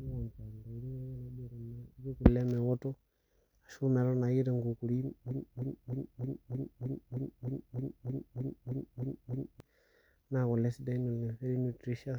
kule meoto ashu metotona ake tenkukuri. Naa Naa kule sidain nutritious